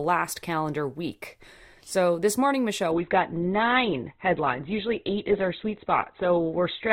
last calendar week. So this morning, Michelle, we've got nine headlines. Usually eight is our sweet spot. So we're